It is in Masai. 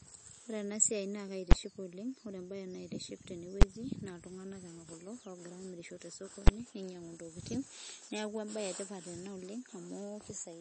ore ena siai na kaitiship oleng, ore ebae naitiship teneweuji na iltungana ongira amirisho tosokoni, neinyiangu intokitin niaku embae etipat ena oleng amu kisaidia